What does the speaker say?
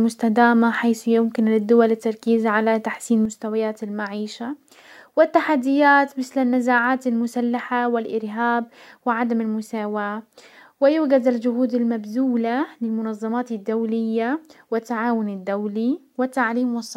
المستدامة حيث يمكن للدول التركيز على تحسين مستويات المعيشة، والتحديات مسل النزاعات المسلحة والارهاب وعدم المساواة، ويوجد الجهود المبزولة للمنظمات الدولية والتعاون والتعليم